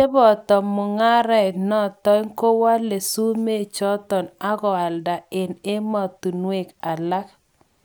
Cheboto munga'ret notoi kwole sumek choton akwalda ang emotunwek alak.